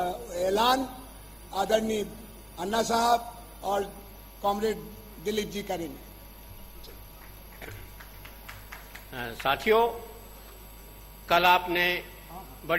ऐलान आदरणीय अन्ना साहब और कॉमरेड दिलीप जी करेंगे साथियों कल आपने